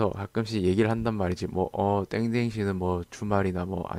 가끔씩 얘기를 한단 말이지. 뭐, 어, 땡땡 씨는 뭐 주말이나 뭐